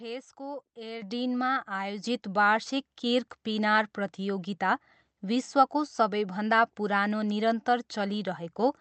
थ्रेसको एडिर्नमा आयोजित वार्षिक किर्कपिनार प्रतियोगिता विश्वको सबैभन्दा पुरानो निरन्तर चलिरहेको,